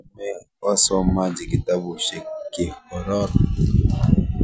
me wasomaji kitabushek keroron